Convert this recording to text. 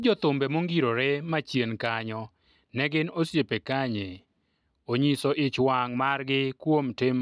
jothumbe mongirore ma chien kanyo ne gin osiepe Kanye onyiso ich wang' margi kuom tim